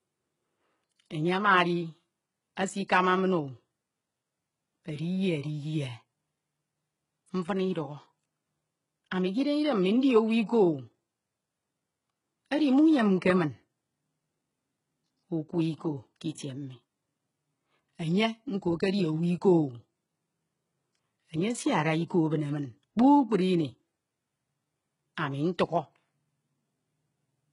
Enye ama edi esikama mino mfana idọkhọ ami ke idem idem mi ndi owu iko o, edi mmuyemke min ukwe iko me itie mi enye nko ekedi ọwu iko o enye esidada iko ebine min kpukpru ini ami ntwaha